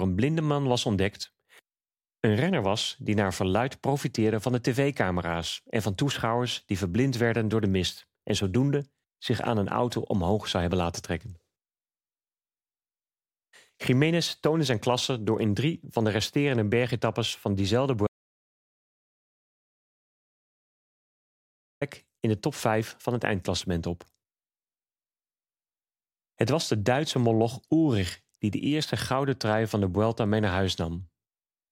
een blinde man was ontdekt, een renner was die naar verluid profiteerde van de tv-camera's en van toeschouwers die verblind werden door de mist en zodoende zich aan een auto omhoog zou hebben laten trekken. Jiménez toonde zijn klasse door in drie van de resterende bergetappes van diezelfde Vuelta plek in de top 5 van het eindklassement op. Het was de Duitse moloch Ulrich die de eerste gouden trui van de Vuelta mee naar huis nam.